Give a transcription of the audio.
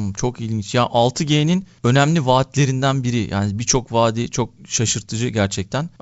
çok ilginç. Ya 6G'nin önemli vaatlerinden biri. Yani birçok vaadi çok şaşırtıcı gerçekten